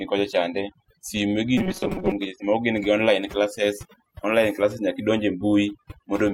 kocha chande, simu ema gitiyo godo e somo nikech gin gi online classes ,online classes nyaka idonj e mbui mondo